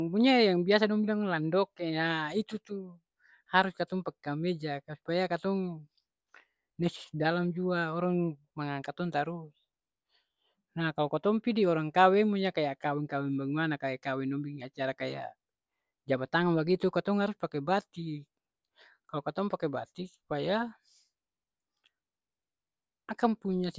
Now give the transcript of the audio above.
punya yang biasa dong bilang landoke, haa itu tu, harus katong pake kameja. Supaya katong dalam jua orang manganga katong tarus. Nah kalo katong pi di orang kaweng, munya kaya kaweng-kaweng bagemana, kaya kaweng dong biking acara kaya jabat tangan bagitu katong harus pake batik. Kalo katong pake batik supaya akang punya